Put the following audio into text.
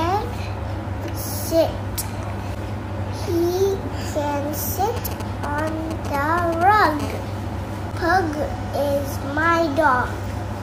sit.